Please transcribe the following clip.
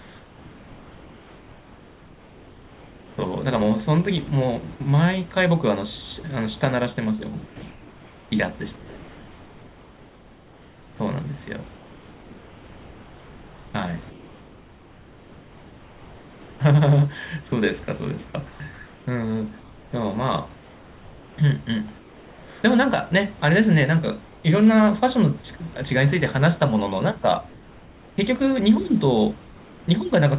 す。そう。だからもう、その時、もう、毎回僕、あの、しあの、舌鳴らしてますよ、本に。イラッとして。そうなんですよ。はい。そうですか、そうですか。うんでもまあ、うんうん。でもなんかね、あれですね、なんかいろんなファッションのち違いについて話したものの、なんか結局日本と、日本がなんか